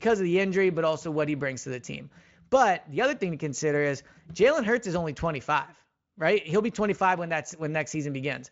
because of the injury, but also what he brings to the team. But the other thing to consider is Jalen Hurts is only 25 right? He'll be 25 when that's when next season begins.